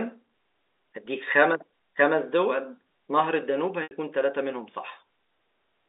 هديك خمس خمس دول نهر الدانوب هيكون ثلاثة منهم صح